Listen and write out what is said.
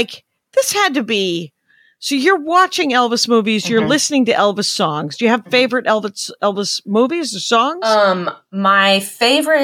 like this had to be so you're watching Elvis movies, you're mm-hmm. listening to Elvis songs. Do you have mm-hmm. favorite Elvis Elvis movies or songs? Um my favorite